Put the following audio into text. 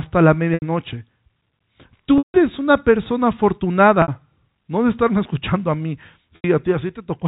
hasta la medianoche. Tú eres una persona afortunada, no de estarme escuchando a mí. Sí, a ti así te tocó